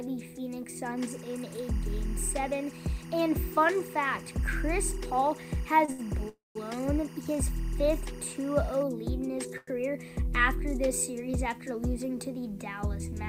the Phoenix Suns in a game seven. And fun fact Chris Paul has blown his fifth 2 0 lead in his career after this series after losing to the Dallas